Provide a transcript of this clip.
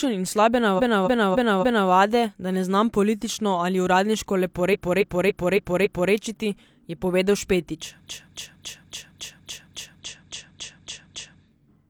in slabe navade, da ne znam politično ali uradniško leporečiti, je povedal Špetič.